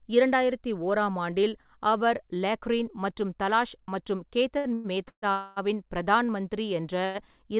இரண்டாயிரத்து ஓராம் ஆண்டில், அவர் லேக்கரீன் மற்றும் தலாஷ் மற்றும் கேதன் மேத்தாவின் பிரதான் மந்திரி என்ற